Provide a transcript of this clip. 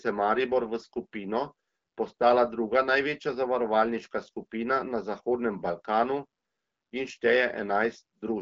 Maribor v skupino postala druga največja zavarovalniška skupina na zahodnem Balkanu in šteje enajst